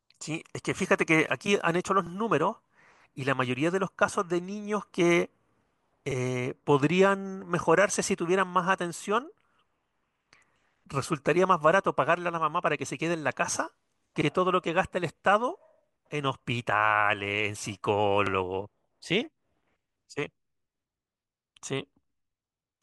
Sí, es que fíjate que aquí han hecho los números y la mayoría de los casos de niños que eh, podrían mejorarse si tuvieran más atención, resultaría más barato pagarle a la mamá para que se quede en la casa que todo lo que gasta el Estado en hospitales, en psicólogos. ¿Sí? Sí, sí.